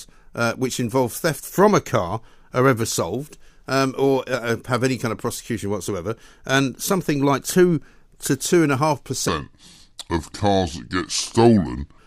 uh, which involve theft from a car are ever solved um, or uh, uh have any kind of prosecution whatsoever, and something like 2 to 2.5% of cars that get stolen